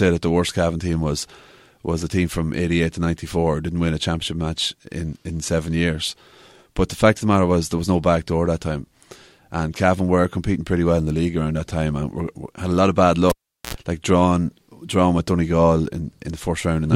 say that the worst Cavan team was was a team from 88 to 94, didn't win a championship match in, in seven years. But the fact of the matter was there was no back door that time. And Cavan were competing pretty well in the league around that time and were, had a lot of bad luck, like drawn drawn with Donegal in, in the first round in mm.